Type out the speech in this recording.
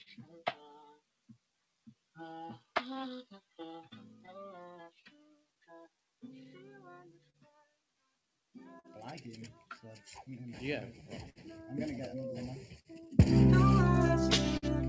like so yeah. I'm gonna get another one.